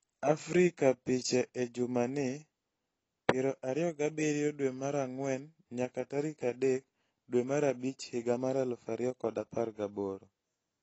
Africa piche e juma ni: 27 dwe ma ang'wen nyaka tarik 3 dwe mar abich higa mar 2018